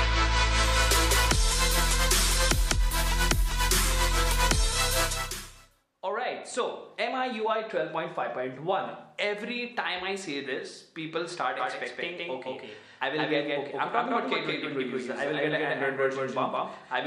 Alright, so MIUI 12.5.1. Every time I say this, people start expecting, okay, I will get, okay, I'm talking about K20 Pro users, I will get an Android version bump, I